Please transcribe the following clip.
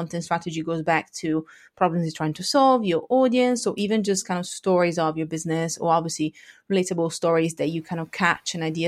content strategy goes back to problems you're trying to solve, your audience, or even just kind of stories of your business or obviously relatable stories that you kind of catch and ideas